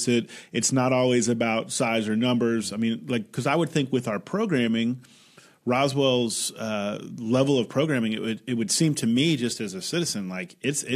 it? It's not always about size or numbers. I mean, like, because I would think with our programming. Roswell's uh, level of programming, it would it would seem to me just as a citizen like it's it's